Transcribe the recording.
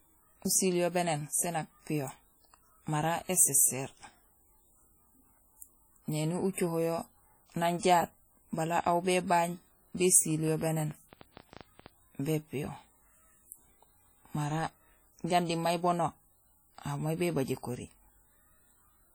usiil yo bénéén sing nak piyo mara éséséér. Néni ucoho yo nang jaat bala aw bébaañ bésiil yo bénéén bépiyo mara janding may bono aw bébay ékori